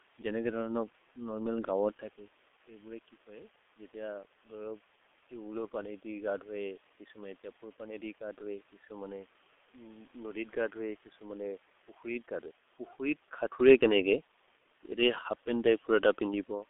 जेनेके रन नोर्मलन् गवर् थ के खेबुरे कि कुए। जे त्य बुरुल् पने धि गद्वे, किसुमे, तेपुर् पने धि गद्वे, किसुमे मेने नोरित् गद्वे, किसुमे मेने पुहुरित् गद्वे। पुहुरित् खह्थुरे केनेगे रे हपेन् दै फुरत् अपिन् जिपो,